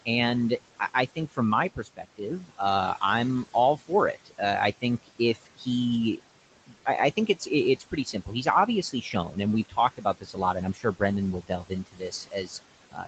And I think from my perspective, uh, I'm all for it. Uh, I think if he I, think it's it's pretty simple. He's obviously shown, and we've talked about this a lot, and I'm sure Brendan will delve into this as uh, that's